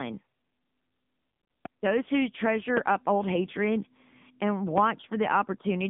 Those who treasure up old hatred and watch for the opportunity